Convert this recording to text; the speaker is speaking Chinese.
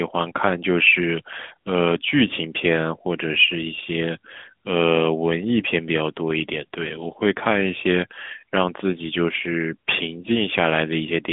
欢看就是，呃，剧情片或者是一些，呃，文艺片比较多一点。对，我会看一些让自己就是平静下来的一些电